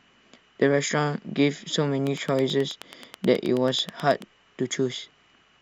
the restaurant gave so many choices that IT was hard to choose